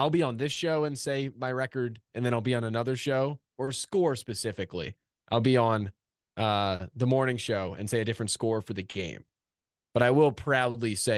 I'll be on this show and say my record and then I'll be on another show or score specifically. I'll be on uh the morning show and say a different score for the game. But I will proudly say